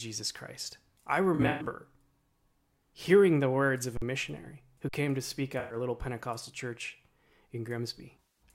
Jesus Christ. I remember hearing the words of a missionary who came to speak at little Pentecostal church in Grimsby.